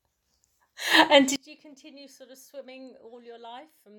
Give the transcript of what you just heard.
and did you continue sort of swimming all your life from